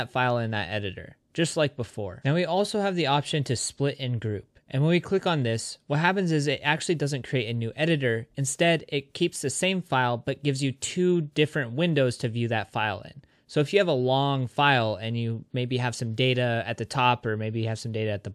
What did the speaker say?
that file in that editor just like before. Now we also have the option to split and group. And when we click on this, what happens is it actually doesn't create a new editor. Instead, it keeps the same file, but gives you two different windows to view that file in. So if you have a long file and you maybe have some data at the top or maybe you have some data at the